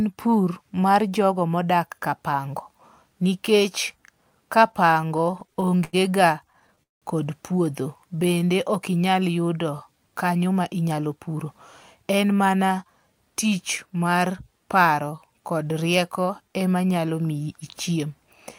en pur mar jogo modak kapango, nikech kapango ongega kod puodho. Bende ok inyal yudo kanyo ma inyalo puro. En mana tich mar paro kod rieko ema nyalo miyi ichiem.